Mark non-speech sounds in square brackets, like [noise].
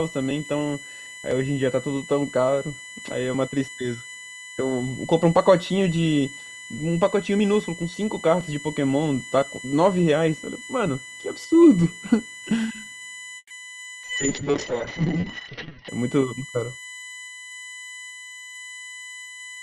também, então aí hoje em dia tá tudo tão caro. Aí é uma tristeza. Eu compro um pacotinho de. Um pacotinho minúsculo com cinco cartas de Pokémon, tá? com Nove reais. Eu falei, Mano, que absurdo! Tem que gostar. [laughs] É muito, muito caro.